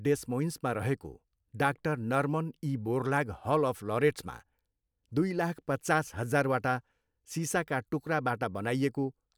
डेस मोइन्समा रहेको 'डा Norman E Borlaug Hall of लोरेट्स'मा दुई लाख पचास हजारवटा सिसाका टुक्राबाट बनाइएको